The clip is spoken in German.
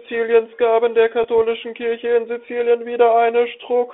Siziliens gaben der Katholischen Kirche in Sizilien wieder eine